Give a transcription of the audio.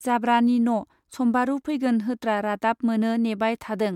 जाब्रानि न' सम्बारू फैगोन होत्रा रादाब मोनो नेबाय थादों.